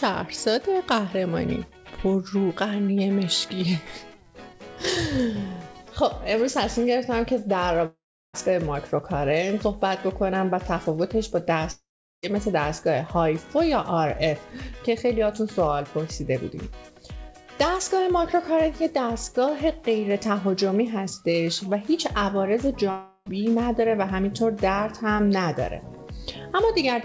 شهرزاد قهرمانی پر روغنی خب امروز تصمیم گرفتم که در رابطه دستگاه ماکرو صحبت بکنم و تفاوتش با دستگاه مثل دستگاه هایفو یا آر اف که خیلیاتون سوال پرسیده بودیم دستگاه ماکروکارنت یه دستگاه غیر تهاجمی هستش و هیچ عوارض جانبی نداره و همینطور درد هم نداره اما دیگر